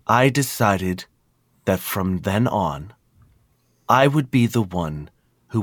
I decided that from then on, I would be the one who